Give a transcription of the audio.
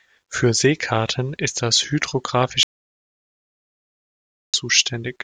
Für Seekarten ist das Hydrographische zuständig.